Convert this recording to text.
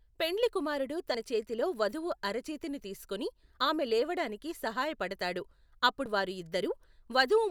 పెండ్లికుమారుడు తన చేతిలో వధువు అరచేతిని తీసుకొని ఆమె లేవడానికి సహాయపడతాడు, అప్పుడు వారు ఇద్దరూ, వధువు